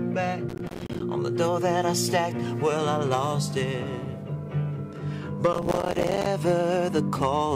back on the dough that I stacked. Well, I lost it. But whatever the cost